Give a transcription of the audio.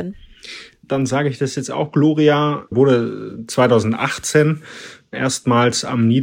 Dann sage ich das jetzt auch. Gloria wurde 2018 erstmals am